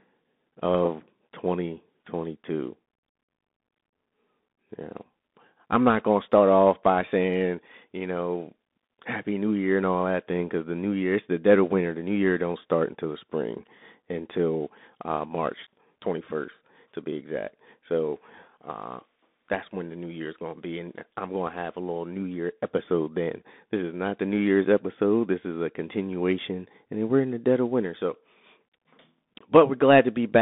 of 2022. You know, I'm not going to start off by saying, you know, Happy New Year and all that thing because the new year, it's the dead of winter. The new year don't start until the spring, until uh, March 21st to be exact. So, uh, that's when the new year is going to be and i'm going to have a little new year episode then this is not the new year's episode this is a continuation and then we're in the dead of winter so but we're glad to be back